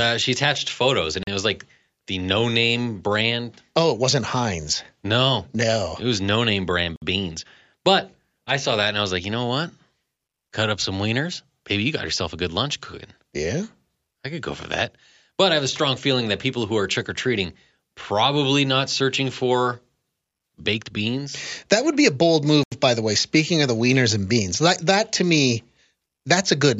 uh, she attached photos, and it was like the no name brand. Oh, it wasn't Heinz. No. No. It was no name brand beans. But I saw that and I was like, you know what? Cut up some wieners. Baby, you got yourself a good lunch cooking. Yeah. I could go for that. But I have a strong feeling that people who are trick or treating probably not searching for baked beans. That would be a bold move, by the way. Speaking of the wieners and beans, that that to me, that's a good